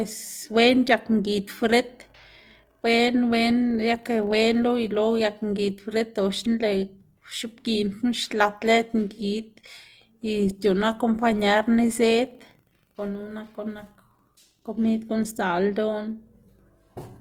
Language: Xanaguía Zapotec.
pues. Wen c̲h̲ak ngid frit, wen wen ya que wenla uyelo uyak ngid frit oxna lëꞌ x̱uꞌbgiꞌn knu xlat lëd ngid y c̲h̲uꞌnnu acompañar niszed gunu nak komid guꞌn sdzaꞌl ldoná.